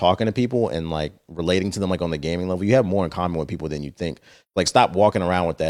talking to people and like relating to them like on the gaming level you have more in common with people than you think. Like stop walking around with